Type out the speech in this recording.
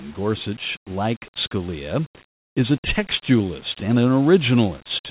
And Gorsuch, like Scalia, is a textualist and an originalist.